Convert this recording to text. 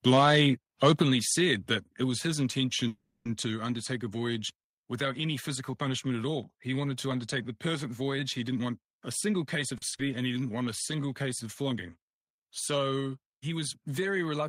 Bligh openly said that it was his intention to undertake a voyage without any physical punishment at all. He wanted to undertake the perfect voyage. He didn't want a single case of scurvy and he didn't want a single case of flogging. So he was very reluctant